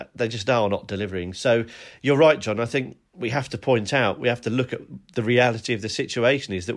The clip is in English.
they just are not delivering. So you're right, John. I think we have to point out, we have to look at the reality of the situation is that